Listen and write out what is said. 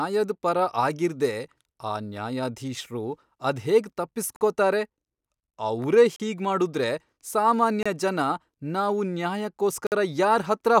ನ್ಯಾಯದ್ ಪರ ಆಗಿರ್ದೇ ಆ ನ್ಯಾಯಾಧೀಶ್ರು ಅದ್ಹೇಗ್ ತಪ್ಪಿಸ್ಕೊತಾರೆ?! ಅವ್ರೇ ಹೀಗ್ಮಾಡುದ್ರೆ ಸಾಮಾನ್ಯ ಜನ ನಾವು ನ್ಯಾಯಕ್ಕೋಸ್ಕರ ಯಾರ್ಹತ್ರ